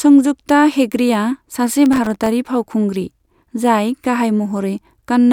संजुक्ता हेगड़ेया सासे भारतारि फावखुंग्रि, जाय गाहाय महरै कन्नड़